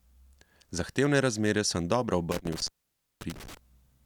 Zahtevne razmere sem dobro